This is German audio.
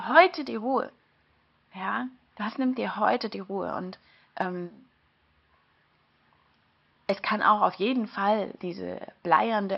heute die Ruhe? Ja, was nimmt dir heute die Ruhe? Und ähm, es kann auch auf jeden Fall diese bleiernde